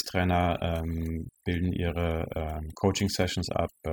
Eistrainer ähm, bilden ihre ähm, Coaching-Sessions ab. Äh,